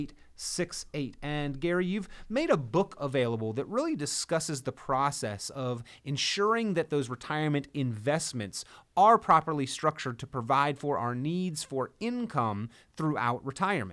eight, And Gary, you've made a book available that really discusses the process of ensuring that those retirement investments are properly structured to provide for our needs for income throughout retirement.